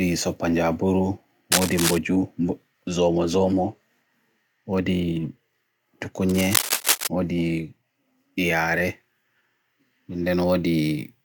di so panjaburu, wo di boju, zomo, zomo, wo di dukunye, wo di iyare, wo di